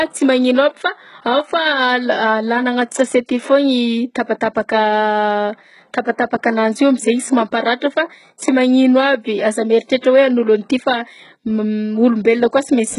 tsy magnino aby fa ao fa al- alana agnaty sase ty foagna i tapatapaka tapatapakananjy io am'zainy sy mampaharatra fa tsy magnino aby! Aza mieritreritra hoe hanolo an'ty fa olombelona koa sy mainsy